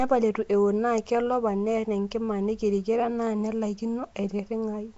Tenepal eitu ewok naa kelopa, nner enkima, neikirikira naa nelaikino aitirring'ata.